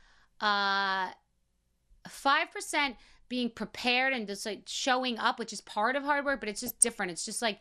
Uh, five percent being prepared and just like showing up, which is part of hard work, but it's just different. It's just like